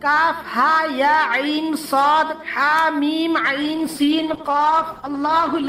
काफ हा या आईन सौद हा मीम आईन सीन कौफ अल्लाह